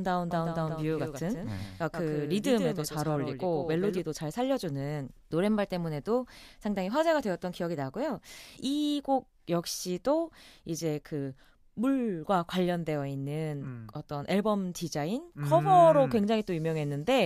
다운 다운 다운 뷰 같은 네. 그러니까 그 리듬에도 잘 어울리고 멜로디도 잘 살려주는 노랫말 때문에도 상당히 화제가 되었던 기억이 나고요. 이 곡 역시도 이제 그 물과 관련되어 있는 음. 어떤 앨범 디자인 음. 커버로 음. 굉장히 또 유명했는데